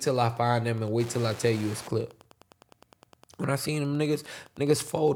till I find them and wait till I tell you it's clear. When I seen them niggas, niggas folded